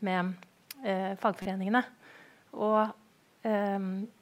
med eh, fagforeningene. Og eh,